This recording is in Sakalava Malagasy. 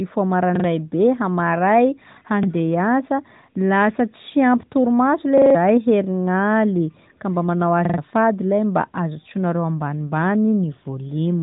hifoha marandray be hamaray hande hiasa, lasa tsy ampy torimao lehy zahay herignaly ka mba manao azafady lay mba ajotsosotsoanareo ambany lay gny volumony.